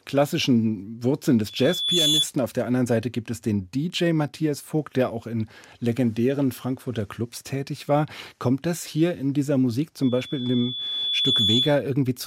klassischen Wurzeln des Jazzpianisten, auf der anderen Seite gibt es den DJ Matthias Vogt, der auch in legendären Frankfurter Clubs tätig war. Kommt das hier in dieser Musik, zum Beispiel in dem Stück Vega, irgendwie